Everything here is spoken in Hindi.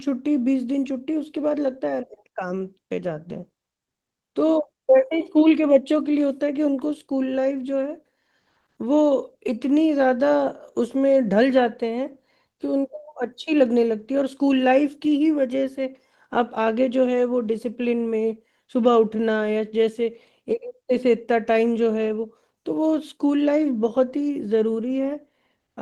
छुट्टी बीस दिन छुट्टी उसके बाद लगता है अरे, काम पे जाते हैं तो वैसे ही स्कूल के बच्चों के लिए होता है कि उनको स्कूल लाइफ जो है वो इतनी ज्यादा उसमें ढल जाते हैं कि उनको वो अच्छी लगने लगती है और स्कूल लाइफ की ही वजह से आप आगे जो है वो डिसिप्लिन में सुबह उठना या जैसे एक हफ्ते से इतना टाइम जो है वो तो वो स्कूल लाइफ बहुत ही जरूरी है